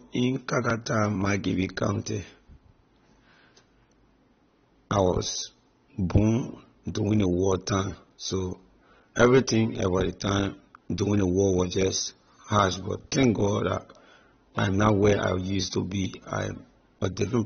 in kakata, margibi county I was born during the war time so everything about ley time during the war was just hard but thank god la i’m not where I use to be I am a different